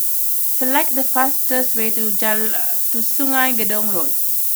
select the fastest way to to Sungei Gedong Road